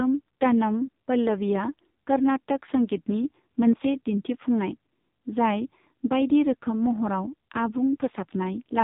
तनम पल्लवीआ कर्नाटक संगीतनि मोनसे दिन्थिफुंनाय जाय बायदि रोखोम महराव आबुं फोसाबनाय